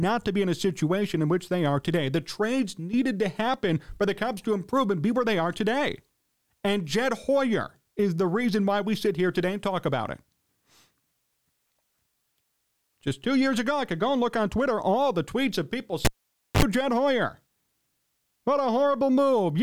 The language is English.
not to be in a situation in which they are today. The trades needed to happen for the Cubs to improve and be where they are today. And Jed Hoyer is the reason why we sit here today and talk about it. Just two years ago, I could go and look on Twitter all the tweets of people you, Jed Hoyer. What a horrible move.